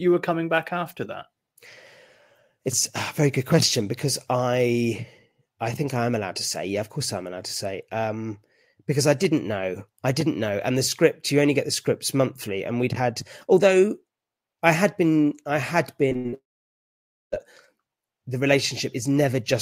you were coming back after that? It's a very good question because I I think I am allowed to say, yeah, of course I'm allowed to say. Um, because I didn't know. I didn't know. And the script, you only get the scripts monthly, and we'd had although I had been I had been that the relationship is never just